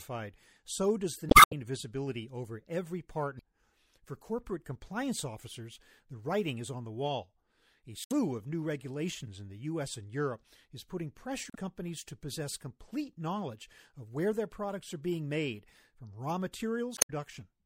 so does the gain visibility over every partner. For corporate compliance officers, the writing is on the wall. A slew of new regulations in the US and Europe is putting pressure companies to possess complete knowledge of where their products are being made, from raw materials production.